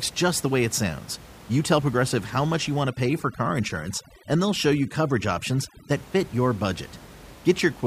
just the way it sounds. You tell Progressive how much you want to pay for car insurance, and they'll show you coverage options that fit your budget. Get your quote